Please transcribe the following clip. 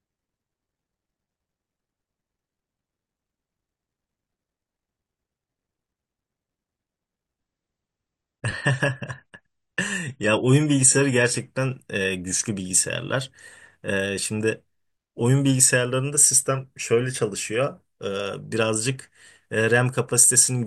Ya oyun bilgisayarı gerçekten e, güçlü bilgisayarlar. E, şimdi oyun bilgisayarlarında sistem şöyle çalışıyor. E, birazcık e, RAM kapasitesinin